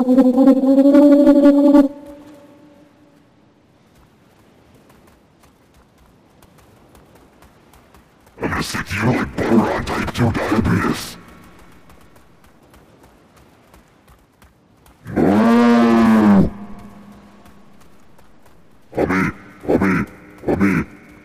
gonna stick to you like Butteron type 2 diabetes.